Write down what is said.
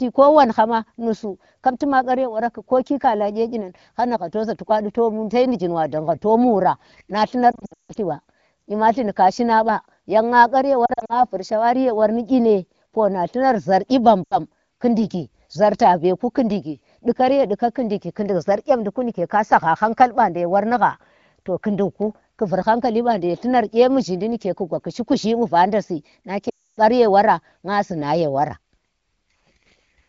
ko wonha ma nusu kap tunaqar ye wo. ra ku kokyi khaba kye nyinan hanaha to za to ka di sai nizhim wa dun ha to mura, na llunar wu nyimal ti wa, nyimalti nika shi a ba. Nyan nga kwar ye wora, ga vir shawari ye wor ni kyine pona llumar zhar tabe ku ndigi, ndi kar nye ndika ku ndigi, zhar gyandi ku nike ka saha hankal ba nda nhha. To ku ndinku ku vur hankal banda ye llunar gye muzhindi nike ku gwa ku shi kuzhi vanda si. mna ke ghar ye wora, nga zina ye wora.